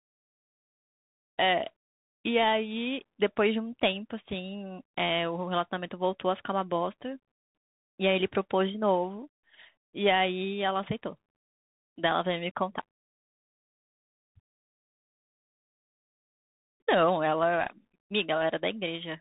É, e aí, depois de um tempo, assim, é, o relacionamento voltou a ficar uma bosta. E aí ele propôs de novo. E aí ela aceitou. Daí ela veio me contar. Não, ela, amiga, ela era da igreja.